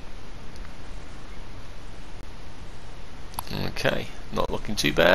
Okay, not looking too bad